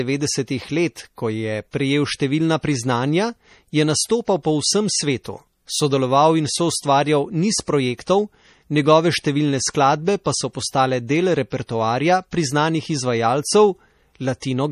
devetdesetih let, ko je prejel številna priznanja, je nastopal po vsem svetu, sodeloval in soustvarjal niz projektov, njegove številne skladbe pa so postale del repertoarja priznanih izvajalcev